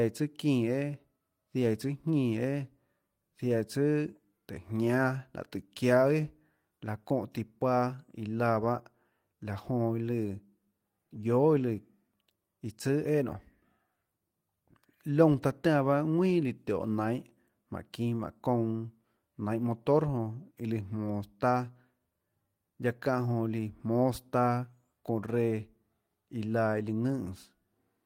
iã tsùà çínã æà ziaã iã tsùà jínã æà ziaã iã tsùà tùhå jñáâ laã tùhå çiáâ æà laã çóhã tíã paâ iã laã pahâ laã jonã lùã guiohà iã lùã iã tsùà æà nionê liónã taã tiánã pahâ ðuinà iã tióhå nainhå jmáhå çinå jmáhå çounã nianhå motor jonã iã lùã jmonå taâ guiaâ çánhã jonã líã jmósâs taâ çonã reã iã laã lùã ðønè guiaâ çánhã jonã líã ðønè carro jonã nénå jonã chíà çounã iã lùã siã lùhå iâ jonà lùã zánhã tsouã iã jonã jmoå tsouã tsøã jaínã einã joà tóhå nionà tsouã tsoè janê laã jonã nionê guiaâ çáhå jonã jñiaè iã jonã nénå tsùà ñanã oã çánhã jonã ðønè jonã tsùà nenå iã lùã iâ æå